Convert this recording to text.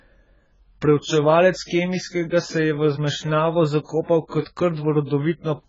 Preučevalec kemijskega se je v zmešnjavo zakopal kot krt v rodovitno